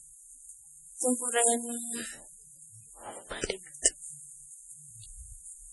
kekureen paliament